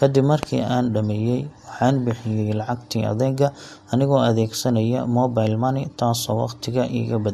Kadib markii aan dhameeyay, waxaan bixiyay lacagtii adeega anigoo adeegsanaya mobile money, taasoo waqtiga iga